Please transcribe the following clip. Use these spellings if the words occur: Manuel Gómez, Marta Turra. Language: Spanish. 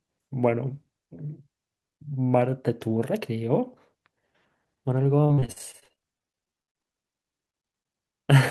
bueno. Marta Turra, creo. Manuel Gómez.